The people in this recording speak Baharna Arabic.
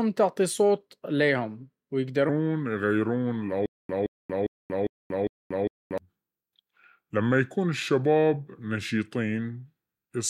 تعطي صوت لهم ويقدرون يغيرون الأوضاع لما يكون الشباب نشطين،